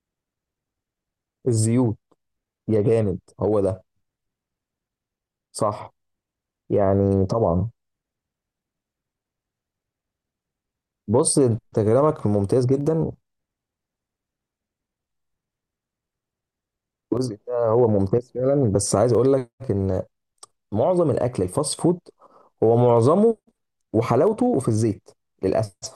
الزيوت يا جامد هو ده صح يعني طبعا بص انت كلامك ممتاز جدا الجزء ده هو ممتاز فعلا بس عايز اقول لك ان معظم الاكل الفاست فود هو معظمه وحلاوته في الزيت للاسف